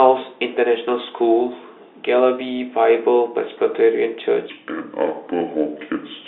International School Galibee Bible Presbyterian Church and Upper Hokkien